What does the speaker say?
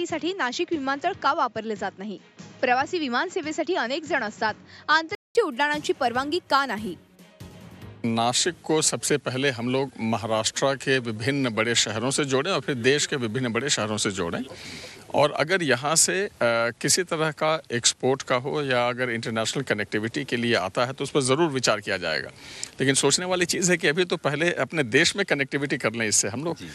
मदतीसाठी नाशिक विमानतळ का वापरले जात नाही प्रवासी विमान सेवेसाठी अनेक जण असतात आंतरराष्ट्रीय उड्डाणांची परवानगी का नाही नासिक को सबसे पहले हम लोग महाराष्ट्र के विभिन्न बड़े शहरों से जोड़ें और फिर देश के विभिन्न बड़े शहरों से जोड़ें और अगर यहाँ से आ, किसी तरह का एक्सपोर्ट का हो या अगर इंटरनेशनल कनेक्टिविटी के लिए आता है तो उस पर ज़रूर विचार किया जाएगा लेकिन सोचने वाली चीज़ है कि अभी तो पहले अपने देश में कनेक्टिविटी कर लें इससे हम लोग